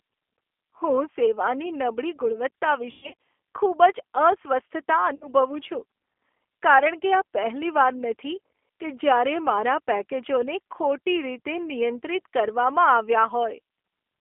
હું સેવાની નબળી ગુણવત્તા વિશે ખૂબ જ અસ્વસ્થતા અનુભવું છું, કારણ કે આ પહેલીવાર નથી કે જ્યારે મારા પેકેજોને ખોટી રીતે નિયંત્રિત કરવામાં આવ્યાં હોય.